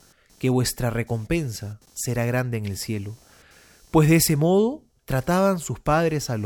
que vuestra recompensa será grande en el cielo. Pues de ese modo trataban sus padres a los